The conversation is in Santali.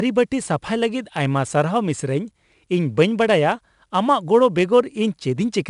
ᱵᱟᱹᱴᱤ ᱥᱟᱯᱷᱟᱭ ᱞᱟᱹᱜᱤᱫ ᱟᱭᱢᱟ ᱥᱟᱨᱦᱟᱣ ᱢᱤᱥᱨᱟᱧ ᱾ ᱤᱧ ᱵᱟᱹᱧ ᱵᱟᱰᱟᱭᱟ ᱟᱢᱟᱜ ᱜᱚᱲᱚ ᱵᱮᱜᱚᱨ ᱤᱧ ᱪᱮᱫᱤᱧ